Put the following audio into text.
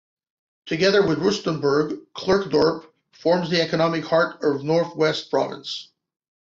Together with Rustenburg, Klerksdorp forms the economic heart of North West Province.